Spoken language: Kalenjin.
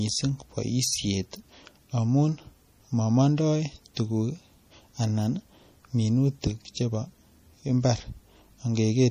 missing' poishet amun ma mandai tuguk anan minutik chepo mbar ngekerchin